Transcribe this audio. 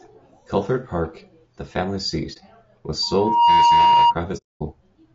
Culford Park, the family seat, was sold and is now a private school.